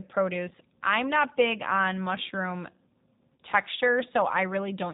of produce. I'm not big on mushroom texture, so I really don't